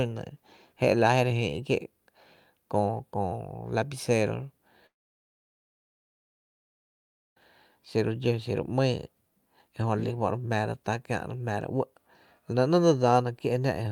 re ‘la je re jïï’ kié’ köö köö lapicero xiro’ dxó xiro ‘mýy, ejö re li fó’ re jmⱥⱥra ta, re jmⱥⱥra uɇ’ la nɇ ‘nɇɇ’ dse dsáána jná kié’ ejö.